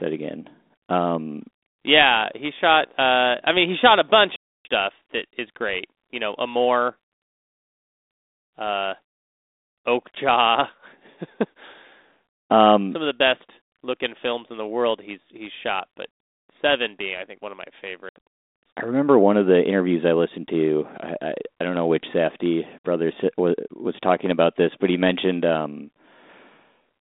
that again. Um, yeah, he shot. Uh, I mean, he shot a bunch stuff that is great. You know, Amour, uh, Okja. um, some of the best looking films in the world he's he's shot, but Seven being I think one of my favorite. I remember one of the interviews I listened to. I, I, I don't know which Safdie brothers was, was talking about this, but he mentioned um,